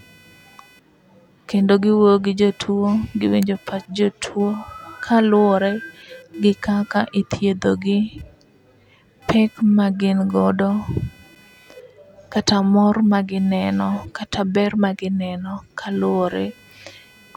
Kendo giwuoyo gi jotuo, giwinjo pach jotuo kaluwore gi kaka ithiedho gi, pek magin godo kata mor magineno kata ber magineno kaluwore